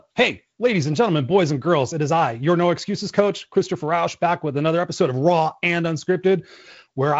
Hey, ladies and gentlemen, boys and girls, it is I, your no excuses coach, Christopher Roush, back with another episode of Raw and Unscripted, where